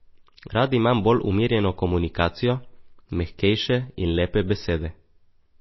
Rad imam bolj umirjeno komunikacijo, mehkejše in lepe besede.